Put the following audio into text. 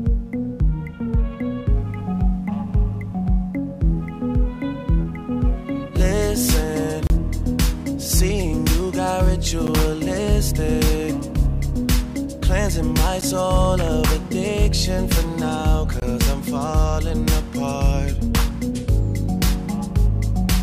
Listen, seeing you got ritualistic Cleansing my soul of addiction for now